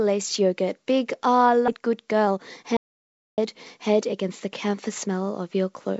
laced yogurt. Big ah, last bite, good girl. Hand head, head against the camphor smell of your